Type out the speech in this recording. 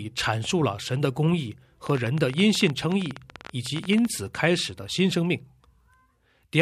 阐述了神的公义和人的因信称义，以及因此开始的新生命。第